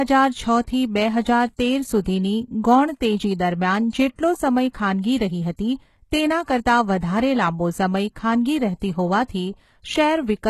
હજાર છથી બે હજાર તેર સુધીની 'ગૌણ તેજી' દરમિયાન જેટલો સમય ખાનગી રહી હતી તેના કરતા વધારે લાંબો સમય ખાનગી રહેતી હોવાથી, શેર